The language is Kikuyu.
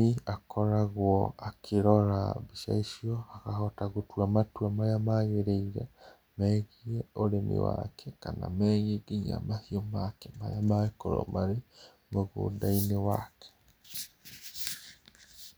akoragwo akĩrora mbica icio ahota gũtua matua marĩa magĩrĩire megie ũrĩmi wake kana megie nginya mahiũ make maria mangĩkorwo marĩ mũgũnda-inĩ wake.